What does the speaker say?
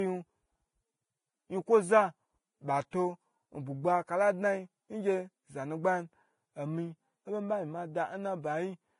yin, yin kwo za ba to bugba dna yin ngye zanu gbayin oma oyan mi ba mi ma da n nalayi